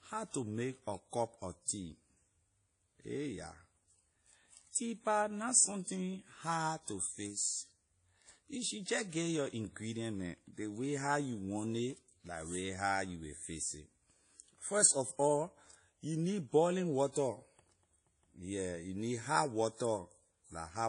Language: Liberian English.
How to make a cup of tea? Ay yah tea pah na something hard to fix you should jeh get your ingredient neh ley way how you want nay la ley way how you way fix it first of all you need boiling water yeah you need hot water la hot